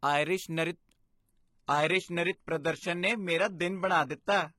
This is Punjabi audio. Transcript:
ਆਇਰਿਸ਼ ਨਰਿਤ ਪ੍ਰਦਰਸ਼ਨ ਨੇ ਮੇਰਾ ਦਿਨ ਬਣਾ ਦਿੱਤਾ।